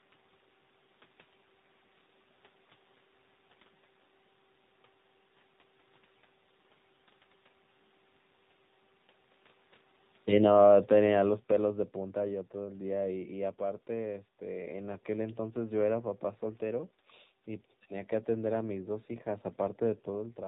Y no, tenía los pelos de punta yo todo el día y, y aparte, este, en aquel entonces yo era papá soltero y pues tenía que atender a mis dos hijas, aparte de todo el